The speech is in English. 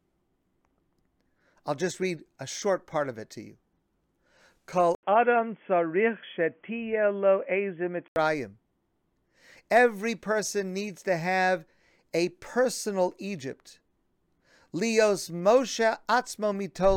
I'll just read a short part of it to you. Kol Adam Tsarich shetiye lo eze mitzrayim. Every person needs to have a personal Egypt. Leos Moshe Atzmo Mitocha,